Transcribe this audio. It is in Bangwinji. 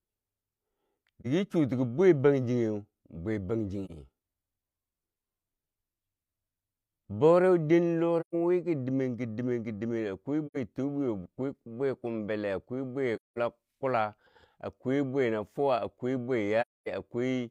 dige chi chuwo ti bwe bangjigheu, bwe bangjighe bouri den luwero nweki dimen ki dimen, kidimen akwai bwe tobwiyo, akwai bwe kumbile, akwai bwe kulab kula, akwai bwe na fuwa, akwai bwe yari, akwai